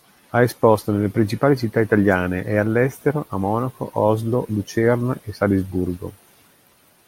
Ha esposto nelle principali città italiane e, all'estero, a Monaco, Oslo, Lucerna e Salisburgo.